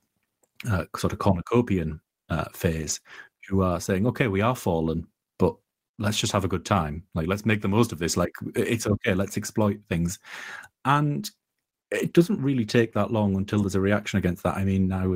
uh, sort of cornucopian uh, phase who are saying, okay, we are fallen, but let's just have a good time. Like, let's make the most of this. Like, it's okay. Let's exploit things. And it doesn't really take that long until there's a reaction against that. I mean, I